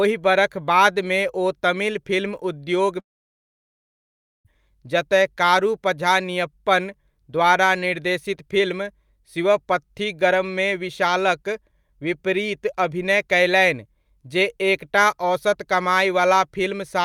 ओहि बरख बादमे ओ तमिल फिल्म उद्योगमे जतय कारू पझानियप्पन द्वारा निर्देशित फिल्म शिवप्पथीगरममे विशालक विपरीत अभिनय कयलनि जे एकटा औसत कमाइवला फिल्म